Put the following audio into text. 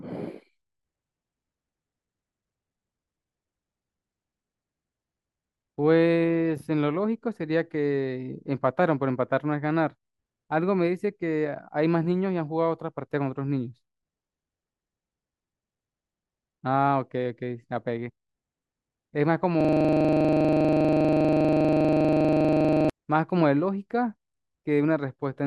Pues en lo lógico sería que empataron, pero empatar no es ganar. Algo me dice que hay más niños y han jugado otras partidas con otros niños. Ah, ok, ok, la pegué. Es más como, más como de lógica que de una respuesta